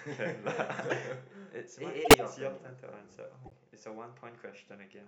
can lah it's my oh is your turn to ask oh is one time question again